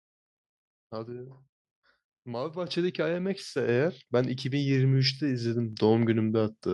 Hadi. ya. Mavi Bahçe'deki IMAX ise eğer ben 2023'te izledim. Doğum günümde hatta.